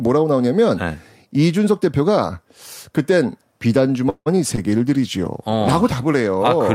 뭐라고 나오냐면 네. 이준석 대표가 그땐 비단 주머니 3 개를 드리지요. 어. 라고 답을 해요. 아,